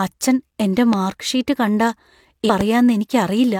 അച്ഛൻ എന്‍റെ mark sheet കണ്ടാ പറയാന്ന് എനിക്കറിയില്ല.